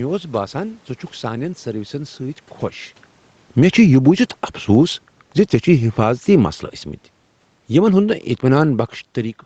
اوس باسان ژٕ چھُکھ سانین سروسن سۭتۍ خوش مےٚ چھ یہ بوزِتھ افسوس زِ ژےٚ چھُے حفٲظتی مسلہٕ ٲسۍمِتۍ یمن ہُند نہ اطمینان بخش طریقہ